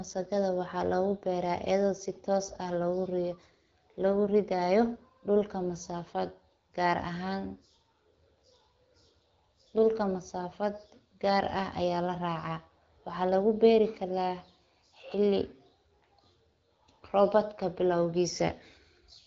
masagada waxaa lagu beeray eedo si toos ah loo loo ridayo dhulka. Masafad gaar ahaan dhulka masafad gaar ah ayaa la raacaa waxaa lagu beeri kala xilli robad ka bilowgiisa.